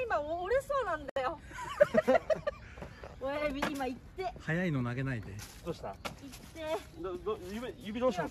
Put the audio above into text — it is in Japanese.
今折れそうなんだよ 親指今行って早いの投げないでどうした行ってど指指どうしたの